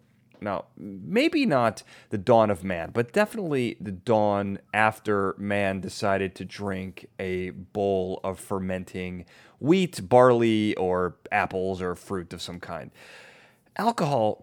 Now, maybe not the dawn of man, but definitely the dawn after man decided to drink a bowl of fermenting wheat, barley, or apples or fruit of some kind. Alcohol